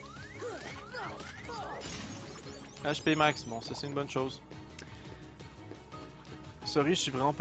HP max, bon, ça c'est une bonne chose. Sorry, je suis vraiment pas